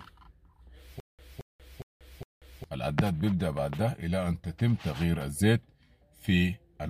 العداد بيبدا بعد ده الى ان تتم تغيير الزيت في